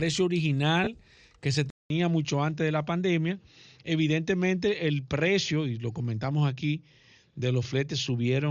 precio original que se tenía mucho antes de la pandemia. Evidentemente el precio, y lo comentamos aquí, de los fletes subieron